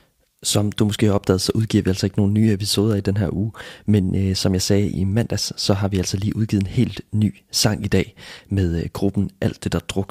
Som du måske har opdaget, så udgiver vi altså ikke nogen nye episoder i den her uge, men øh, som jeg sagde i mandags, så har vi altså lige udgivet en helt ny sang i dag med øh, gruppen Alt det der drukner.